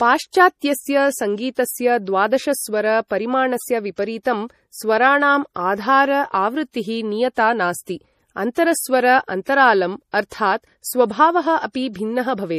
पाश्चात्यस्य सङ्गीतस्य द्वादशस्वर परिमाणस्य विपरीतं, स्वराणाम् आधार आवृत्तिः नियता नास्ति, अन्तरस्वर अन्तरालम्, अर्थात् स्वभावः अपि भिन्नः भवेत्।